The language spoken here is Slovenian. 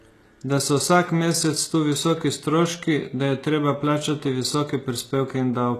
Da so vsak mesec tu visoki stroški, da je treba plačati visoke prispevke in